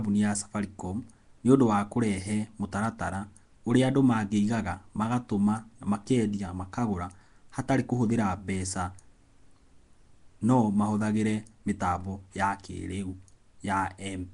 kambuni ya Safaricom nĩũndũ wa kũrehe mũtaratara ũrĩa andũ mangĩigaga magatũma, makendia, makagũra hatarĩ kũhũthĩra mbeca no mahũthagĩre mĩtambo ya kĩrĩu ya